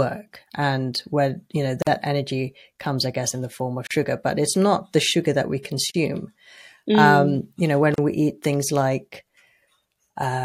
work, and where you know that energy comes, I guess, in the form of sugar. But it's not the sugar that we consume. Mm. Um, you know, when we eat things like um,